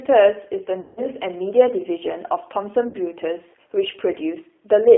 Reuters is the news and media division of Thomson Reuters which produced the